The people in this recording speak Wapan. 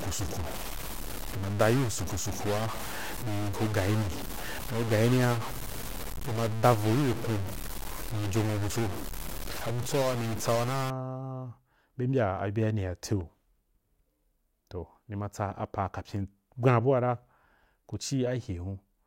suku be ma da yin sukusuwa be ko gayinu be ma gayinia be ma da vo gi bye kon ni jnwo butso, abutsoa ri tsauna be mbya abyea niyaa te yo toh numa tsa apa wa kpyen awaan buwa ra ku ci ahe huun